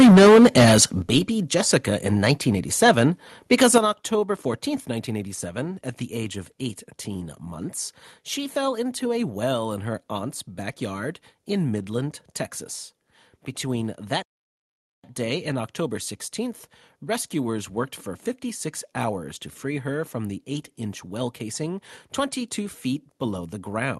known as Baby Jessica in 1987 because on October 14, 1987, at the age of 18 months, she fell into a well in her aunt's backyard in Midland, Texas. Between that day and October 16th, rescuers worked for 56 hours to free her from the 8 inch well casing 22 feet below the ground.